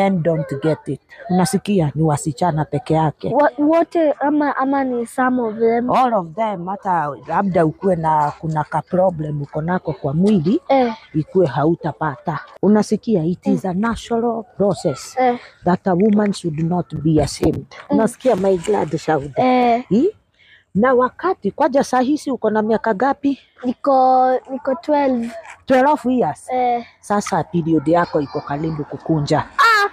Men don't get it. Unasikia, ni wasichana peke yake wote, ama, ama ni some of them, all of them. Hata labda ukuwe na kuna ka problem uko nako kwa mwili eh, ikuwe hautapata. Unasikia, it is a natural process eh, that a woman should not be ashamed. Eh. Unasikia, my glad shauda eh. Na wakati kwaja hisi uko na miaka gapi? Niko niko 12. 12 years. Eh. Sasa period yako iko karibu kukunja. Ah,